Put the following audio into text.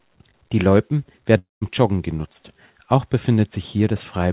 Die Loipen werden zum Joggen genutzt, auch befindet sich hier das Freibad